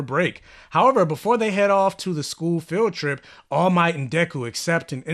break. However, before they head off to the school field trip, All Might and Deku accept an